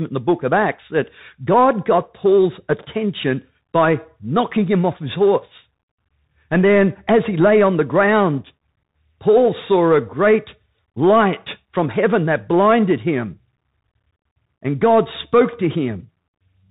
in the book of Acts, that God got Paul's attention by knocking him off his horse. And then as he lay on the ground, Paul saw a great light from heaven that blinded him. And God spoke to him.